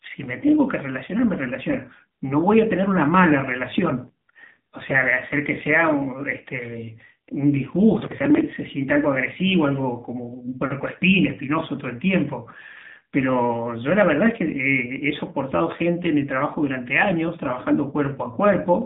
Si me tengo que relacionar, me relaciono. No voy a tener una mala relación o sea, de hacer que sea u- este, un disgusto, que sea, me- se sienta algo agresivo, algo como un puercoespín, espinoso todo el tiempo. Pero yo la verdad es que eh, he soportado gente en el trabajo durante años, trabajando cuerpo a cuerpo,